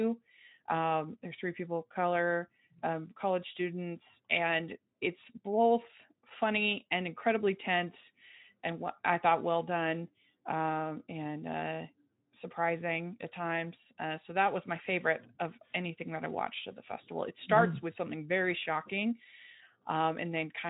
Um, are three people of color, um, college students, and it's both funny and incredibly tense, and what I thought well done um, and uh, surprising at times. Uh, so that was my favorite of anything that I watched at the festival. It starts mm. with something very shocking, um, and then kind